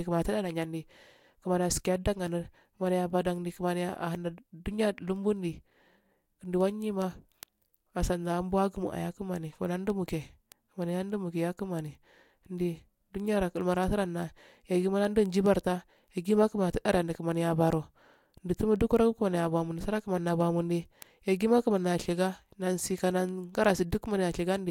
kumani atadin dandi kumani askiya tandi kumani yabadani kumani yahumdo duniya dulumbuni nduwanyi ma asanduba ya kumani fodado muge tone yando muge ya kumani ndi duniyaro ngura lahiran da yaggi nea do nzibarda gessi ma kurmani yata darandi kurmani yabaro bdu tumuduro kumani yeshega ndansi